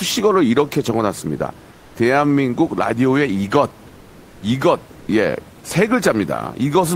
수식어를 이렇게 적어놨습니다. 대한민국 라디오의 이것, 이것, 예, 세 글자입니다. 이것은